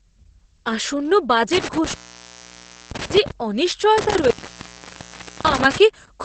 আসন্ন বাজেট অনিশ্চয়তা আমাকে